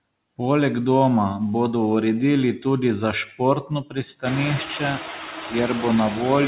Poleg doma bodo uredili tudi za športno pristanišče, kjer bo na voljo